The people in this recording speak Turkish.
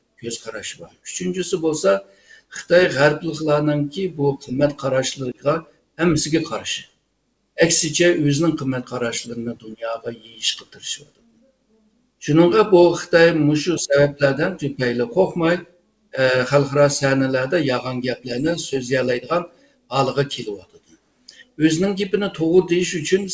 göz qaraşı var. Üçüncüsü bolsa, Xitay qərbliklərinin ki bu qimət qarışlığına həmisiga qarşı. aksicha o'zining qimmat qarashlarini dunyoga yeyishga tirishadi shuninga bu xitoy mushu sabablardan tupayli qo'rqmay e, xalqaro sahnalarda yag'on gaplarni so'zlaydigan holiga kelyotdi o'zining gapini to'g'ri deyish uchun